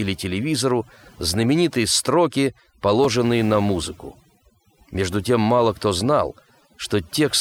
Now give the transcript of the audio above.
или телевизору знаменитые строки, положенные на музыку. Между тем мало кто знал, что текст